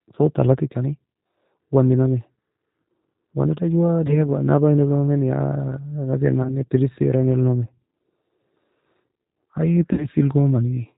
sotta alatikani wandinamie wandeda jua dehab nabba elnamie ya ghasae nan treseara in elnamai ay tresil gon manye